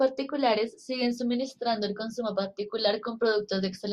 particulares siguen suministrando el consumo particular con productos de excelente